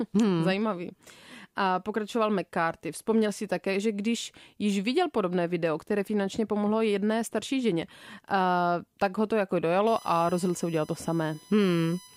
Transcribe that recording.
Hmm. Zajímavý. A pokračoval McCarthy. Vzpomněl si také, že když již viděl podobné video, které finančně pomohlo jedné starší ženě, tak ho to jako dojalo a rozhodl se udělat to samé. Hmm.